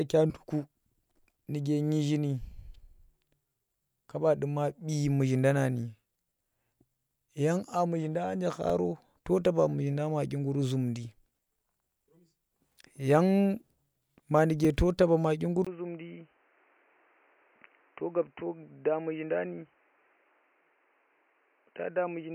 dakya nduku nuke nuzhini kaba duma bii muzhindani, yang aa muzhida anje kharo to taba muzhi da ma dyigur zumndi yang ma nuke to taba ma dyigur zumndi to gab to nda muzhin nda ni buuta nda muzhin